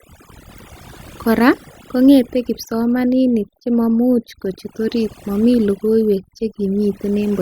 Kora, kongetee kipsomanink chemamuch kochut orit, mamii logoiwek chekimite en